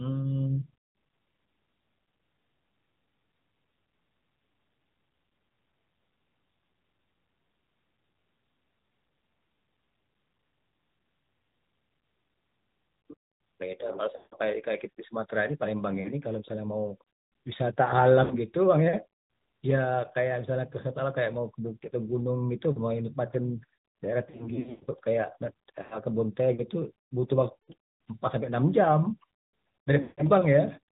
Hmm, beda kalau kayak kayak kita di Sumatera ini Palembang ini kalau misalnya mau wisata alam gitu bang ya, ya kayak misalnya ke wisata alam kayak mau ke bukit atau gunung gitu mau nikmatin daerah tinggi kayak kebun teh gitu butuh waktu 4 sampai 6 jam. Dari Palembang ya?